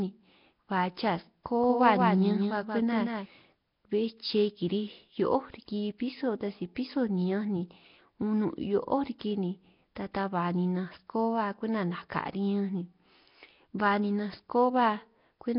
ni ba cha eskoba niñanj ba kwenta be'é che kirij hio'ó riki piso ta si piso niñanj ni unun' hio'ó riki ni, ta ta ba ninanj eskoba kwenta naka' riñanj ni ba ninanj eskoba kwenta